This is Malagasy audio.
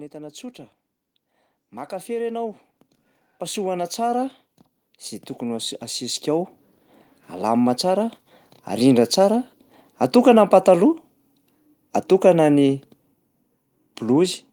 entana tsotra? Maka fera ianao, pasohana tsara zay tokony ase- asisika ao, alamina tsara, arindra tsara, atokana ny pataloha, atokana ny blouse,